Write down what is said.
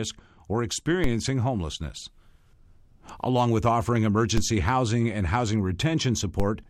risk or experiencing homelessness. Along with offering emergency housing and housing retention support,